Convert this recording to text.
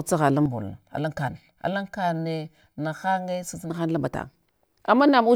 tsogha lan mbolna, alankan. Alan kanne nahanye sunsuna han lan mbatan, ama namawa